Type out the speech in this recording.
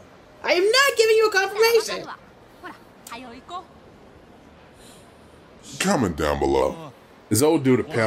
I am not giving you a confirmation. Comment down below. Is old dude a pimp?